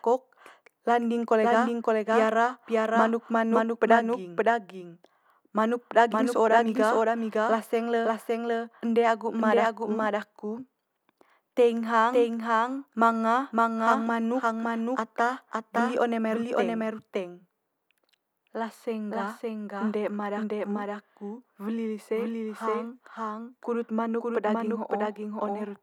bakok, landing kole ga piara manuk manuk pedaging. Manuk pedaging so'o dami ga laseng le ende agu ema daku teing hang manga hang manuk ata weli one mai ruteng. Laseng ga ende ema daku weli lise hang kudut manuk pedaging ho'o